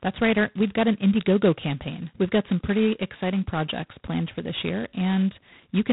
That's right, our, we've got an Indiegogo campaign. We've got some pretty exciting projects planned for this year, and you can